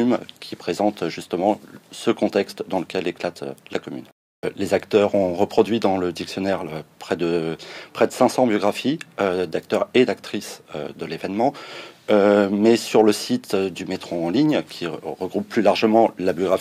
qui présente justement ce contexte dans lequel éclate la commune. Les acteurs ont reproduit dans le dictionnaire près, de, près de 500 biographies euh, d'acteurs et d'actrices euh, de l'événement. Euh, mais sur le site du métro en ligne, qui regroupe plus largement la biographie